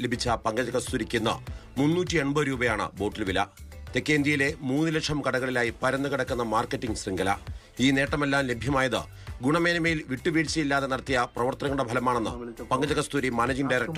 ലഭിച്ച പങ്കജ കസ്തൂരിക്കുന്ന മുന്നൂറ്റി എൺപത് രൂപയാണ് ബോട്ടിൽ വില തെക്കേന്ത്യയിലെ മൂന്ന് ലക്ഷം കടകളിലായി പരന്നു കിടക്കുന്ന മാർക്കറ്റിംഗ് ശൃംഖല ഈ നേട്ടമെല്ലാം ലഭ്യമായത് ഗുണമേന്മയിൽ വിട്ടുവീഴ്ചയില്ലാതെ നടത്തിയ പ്രവർത്തനങ്ങളുടെ ഫലമാണെന്ന് പങ്കജ കസ്തൂരി മാനേജിംഗ് ഡയറക്ടർ